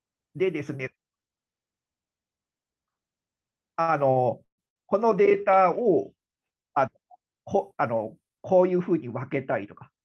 でですね、あの、このデータを、あ、こ、あの、こういうふうに分けたいとか、